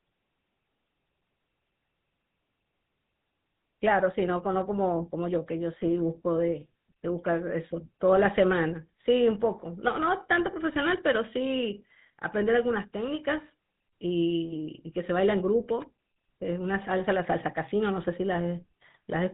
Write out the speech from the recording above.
Claro, sí, no, no como, como yo, que yo sí busco de, de buscar eso toda la semana. Sí, un poco. No, no tanto profesional, pero sí aprender algunas técnicas y, y que se baila en grupo. Es una salsa, la salsa casino, no sé si las he, las he